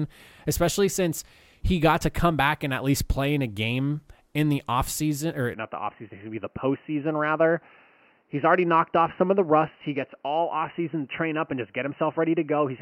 especially since he got to come back and at least play in a game in the offseason, or not the offseason, should be the postseason rather. He's already knocked off some of the rust. He gets all offseason to train up and just get himself ready to go. He's